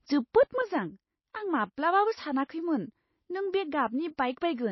जोबोद मोजां! आं माब्लाबाबो सानाखैमोन नों बे गाबनि बाइक बायगोन!